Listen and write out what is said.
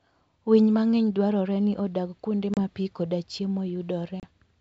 Winy mang'eny dwarore ni odag kuonde ma pi koda chiemo yudoree.